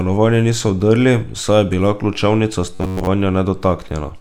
stanovanje niso vdrli, saj je bila ključavnica stanovanja nedotaknjena.